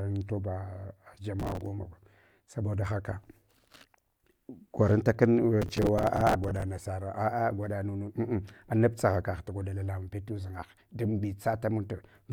toba samma gorna ba. Saboda haka, kwarantakun chewa a gwaɗa nasara a’a gwaɗa nunu. Uhuh anabtsagha kagh tu gwaɗa lalamun peɗ tudʒangagh, don mbitsatd mun,